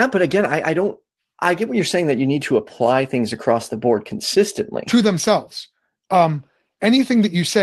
but again, I, I don't. I get what you're saying that you need to apply things across the board consistently to themselves. Um, anything that you say